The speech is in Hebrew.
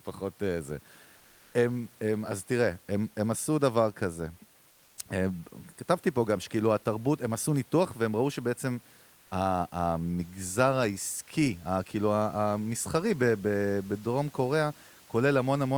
פחות uh, זה. הם, הם, אז תראה, הם, הם עשו דבר כזה. הם, אה, כתבתי פה גם שכאילו התרבות, הם עשו ניתוח והם ראו שבעצם ה, המגזר העסקי, ה, כאילו המסחרי ב, ב, בדרום קוריאה, כולל המון המון